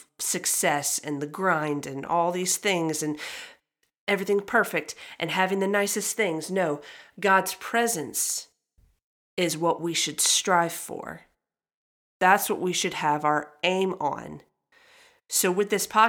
success and the grind and all these things and everything perfect and having the nicest things. No, God's presence is what we should strive for. That's what we should have our aim on. So, with this